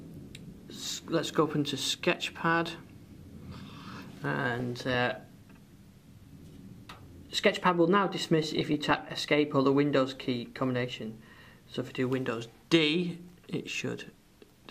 let's go up into Sketchpad and uh, Sketchpad will now dismiss if you tap escape or the Windows key combination. So if you do Windows D, it should